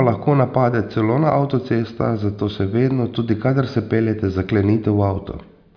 pa lahko napadejo celo na avtocestah, zato se vedno, tudi kadar se peljete, zaklenite v avto.